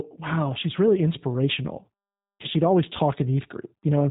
wow, she's really inspirational because she'd always talk in the youth group. You know what I'm